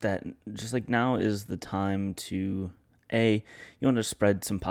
that just like now is the time to a you want to spread some